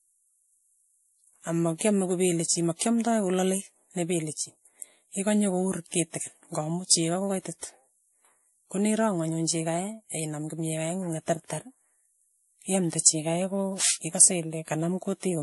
amakyame kopele chi makyamdai kolalei ne pele chi. iganye kour kitigin ngamu chego kogaitit konerangu anyun chegae aginam kimye gaengung ka terter. iyamde chegae igase ile ganam gutit